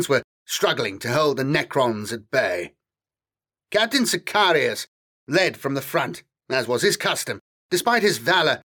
were struggling to hold the Necrons at bay. Captain Sicarius led from the front, as was his custom. Despite his valour,